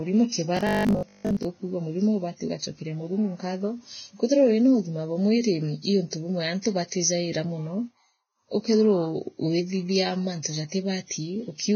murimu kibara kanootiantu ukuigua murimo ubati ugachokeria Murungu nkatho kwithira winoogima bwa mwiri ni untu bumwe antu batijaii mono ukethirwa wu wuithithia mantu jatibati